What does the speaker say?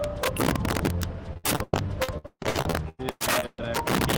we are at sea